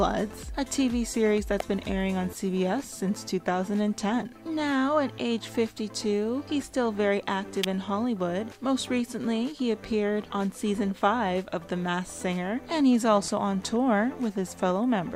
Bloods, a TV series that's been airing on CBS since 2010. Now, at age 52, he's still very active in Hollywood. Most recently, he appeared on season 5 of The Masked Singer, and he's also on tour with his fellow